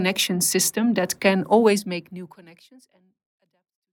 connection system that can always make new connections and adapt to